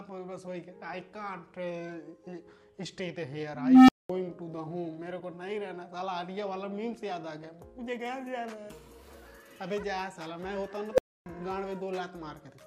बस वही I can't stay hair going to the home मेरे को नहीं रहना साला आलिया वाला मीम से याद आ गया मुझे गैस याद है अबे जा साला मैं होता ना गांड में दो लात मार कर